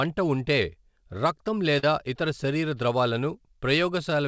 మంట ఉంటే, రక్తం లేదా ఇతర శరీర ద్రవాలను ప్రయోగశాల